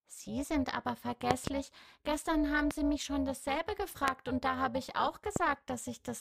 Sie sind aber vergesslich. Gestern haben Sie mich schon dasselbe gefragt und da habe ich auch gesagt, dass ich das